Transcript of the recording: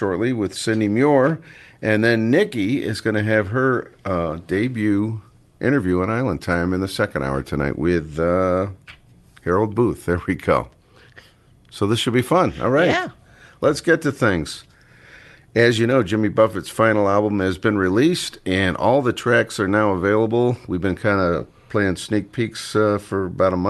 shortly with Cindy Muir. And then Nikki is going to have her uh, debut interview on Island Time in the second hour tonight with uh, Harold Boothe. There we go. So this should be fun. All right. Yeah. Let's get to things. As you know, Jimmy Buffett's final album has been released, and all the tracks are now available. We've been kind of playing sneak peeks uh, for about a